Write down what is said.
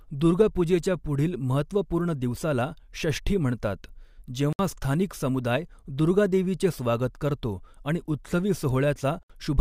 दुर्गापूजेच्या पुढील महत्त्वपूर्ण दिवसाला षष्ठी म्हणतात, जेव्हा स्थानिक समुदाय दुर्गादेवीचे स्वागत करतो आणि उत्सवी सोहळ्याचा